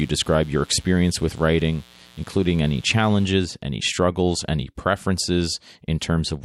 describe your experience with writing, including any challenges, any struggles, any preferences in terms of